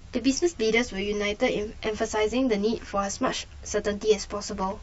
the business leaders were united in emphasising the need for as much certainty as possible